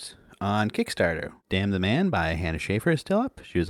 on Kickstarter. Damn the Man by Hannah Shaffer is still up. She was